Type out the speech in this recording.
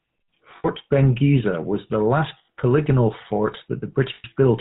Fort Benghisa was the last polygonal fort that the British built